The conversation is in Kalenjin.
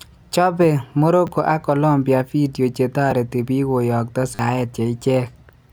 Chobe Morroco ak Colombia video che tareti biik koyakto saet che icheek